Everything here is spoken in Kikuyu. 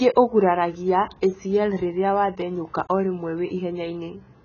Kaingĩ ũguraragia ACL rĩrĩa wa thenyũka o rĩmwe wĩ ihenyainĩ.